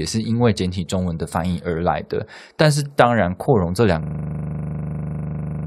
也是因为简体中文的翻译而来的。但是当然，“扩容”这两个